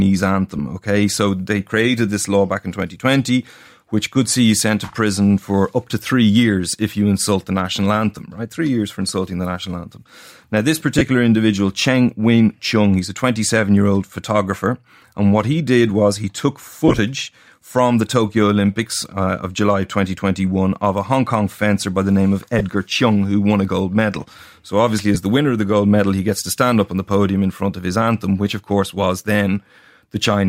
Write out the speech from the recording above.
anthem. Okay, so they created this law back in 2020 which could see you sent to prison for up to three years if you insult the national anthem, right? Three years for insulting the national anthem. Now, this particular individual, Cheng Wing Chung, he's a 27 year old photographer. And what he did was he took footage from the Tokyo Olympics uh, of July 2021 of a Hong Kong fencer by the name of Edgar Cheung, who won a gold medal. So, obviously, as the winner of the gold medal, he gets to stand up on the podium in front of his anthem, which, of course, was then the Chinese